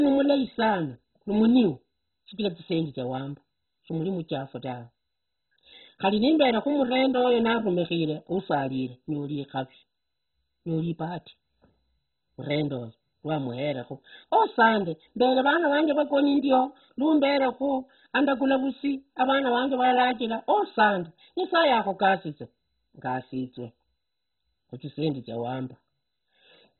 nimulai sana nimuniu shichila zisendi ziawamba shukhuli muchafu tawe khari nimberekhu murendeoyo lwamuherekhu asante khari vana vanje vari vagori ndio lumberekhu andagula vusi avanavanje valajira asande nyasaye akhugasize amaangasizwe khusisendi ziawamba